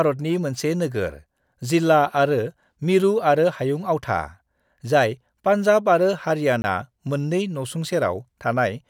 भारतनि मोनसे नोगोर, जिल्ला आरो मिरुआरो हायुं आवथा, जाय पान्जाब आरो हारियाणा मोननै न'सुंसेराव थानाय